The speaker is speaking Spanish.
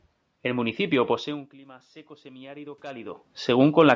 El municipio posee un clima seco semiárido cálido según con la